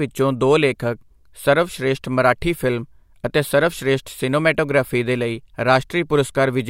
ਵਿੱਚੋਂ ਦੋ ਲੇਖਕ ਸਰਵਸ਼੍ਰੇਸ਼ਠ ਮਰਾਠੀ ਫਿਲਮ ਅਤੇ ਸਰਵਸ਼੍ਰੇਸ਼ਠ ਸਿਨੇਮੈਟੋਗ੍ਰਾਫੀ ਦੇ ਲ਼ਈ ਰਾਸ਼ਟਰੀ ਪੁਰਸਕਾਰ